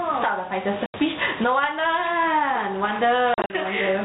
start of the Pisces the fish no wonder lah no wonder no wonder